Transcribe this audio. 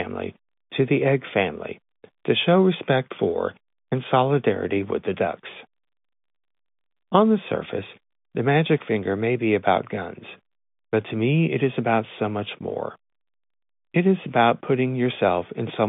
family to the Egg family to show respect for and solidarity with the ducks. On the surface, the magic finger may be about guns, but to me it is about so much more. It is about putting yourself in someone